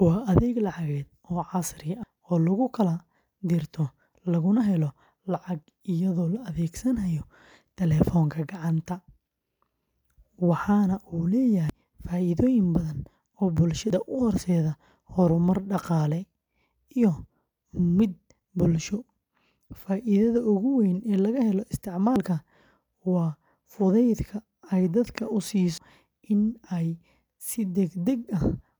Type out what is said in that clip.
Waa adeeg lacageed oo casri oo lagu kala dirto laguna helo lacag iyadoo la adeegsanayo taleefanka gacanta, waxaana uu leeyahay faa’iidooyin badan oo bulshada u horseeday horumar dhaqaale iyo mid bulsho. Faa’iidada ugu weyn ee laga helo isticmaalka, waa fudaydka ay dadka u siiso in ay si degdeg ah